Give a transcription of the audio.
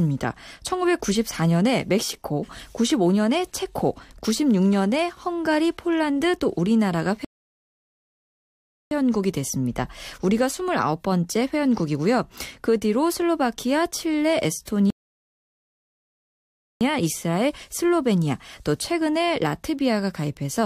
맞습니다. 1994년에 멕시코, 95년에 체코, 96년에 헝가리, 폴란드 또 우리나라가 회원국이 됐습니다. 우리가 29번째 회원국이고요. 그 뒤로 슬로바키아, 칠레, 에스토니아, 이스라엘, 슬로베니아 또 최근에 라트비아가 가입해서